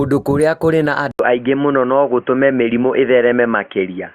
kũndũ kũrĩa kũrĩ na andũ aingĩ mũno no gũtũme mĩrimũ ĩthereme makĩria